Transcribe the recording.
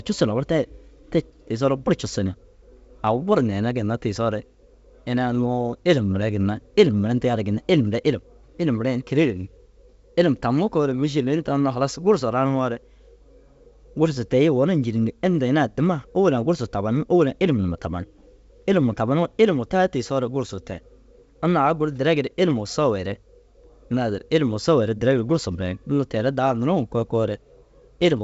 cusuu labar tayire. Te tiisoore buru cussu ni au neene ginna tiisoore ini ai unnu ilim mire ginna ilim mire ntiyaare ginna ilimre ilim. Ilim mire ini kirigire nî. Ilim tamme koore mîšil inta unnu halas gursa raniŋoore gursu te- i wona njîrinig. Inda ini addima owol ŋa gursa tabanimmi owol ŋa ilim numa taban. Ilim numa tabanuŋo ilimuu tayi tiisoore gursuu tayi. Unnu au guru direegiri ilimuu soweere naazire ilimuu soweere direegiri gursa burayiŋ. Unnu teere dau nuruu ŋa kookoore ilimuu